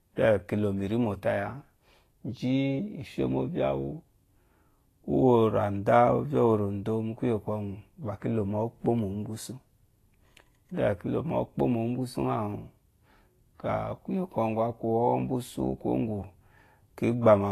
then keri mire motayaa gii ifemorya uworada ovya uworodo mu kuye kɔgu ba kile mowekpomo ubwesu de kile mowe kpomo ubuse nghawu ta kuye kɔgu aku kuye ngo owe mbuse kuwogu kegbama